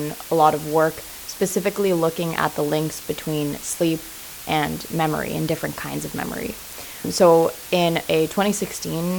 a lot of work specifically looking at the links between sleep and memory and different kinds of memory. So, in a 2016